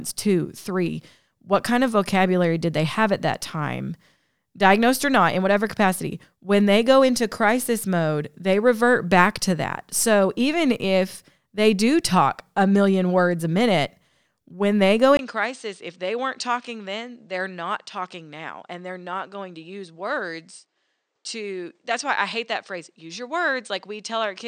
two, three, what kind of vocabulary did they have at that time? Diagnosed or not, in whatever capacity, when they go into crisis mode, they revert back to that. So even if they do talk a million words a minute, when they go in crisis, if they weren't talking then, they're not talking now. And they're not going to use words to, that's why I hate that phrase, use your words. Like we tell our